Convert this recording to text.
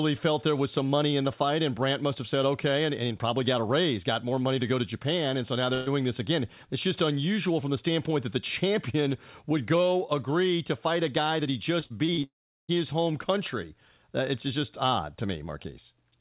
felt there was some money in the fight, and Brandt must have said okay, and, and, probably got a raise, got more money to go to Japan, and so now they're doing this again. It's just unusual from the standpoint that the champion would go agree to fight a guy that he just beat his home country. Uh, it's just odd to me, Marquise.